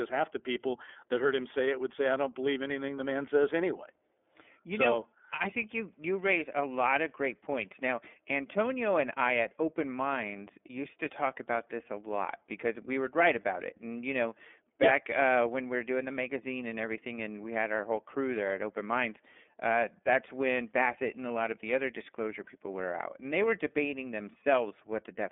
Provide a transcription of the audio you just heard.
half the people that heard him say it would say, "I don't believe anything the man says anyway." You so, know, I think you you raise a lot of great points. Now, Antonio and I at Open Minds used to talk about this a lot because we would write about it, and you know, back yeah. uh, when we were doing the magazine and everything, and we had our whole crew there at Open Minds. Uh, that's when Bassett and a lot of the other disclosure people were out, and they were debating themselves what the